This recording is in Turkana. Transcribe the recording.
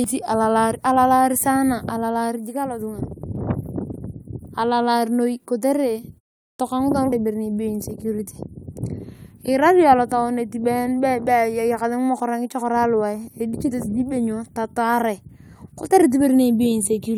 insecurity alalaar saana jik aloitunga. alataar noi iyong atoka ngitunga ibere be insecurity. Irari iyong akotaun ati be ayakasi ngichokorae aluwae edichete itaan taarae. Kotere ibere nibeyo be nyo insecurity